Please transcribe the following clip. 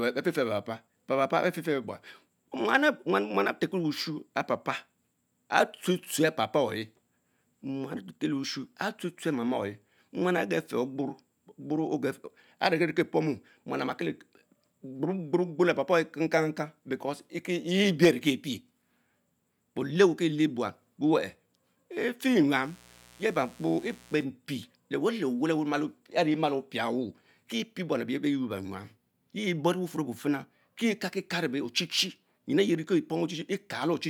beh papa, beh papa ben fenfen buan, muan atelkileno elik papa, ah tshuetonne papa bych muan atelki leushy are truetrue mama oyeh, muan aregeh feh Ogboro, aregepoomy muan are maakie gbongbune gboru lee papa eyeh kangleang leang belaure tse bie olekti oleh kie eony bowan are kie pie, wower efenquam yeu bah kpo expe mpie lewele-lewele auch emals pis woch baie buon ebeye ben yurr yur bech yuan, yer borr leanfun ebne fing the exalki-kalo delvichive yevery kie pom Ochichie ekalo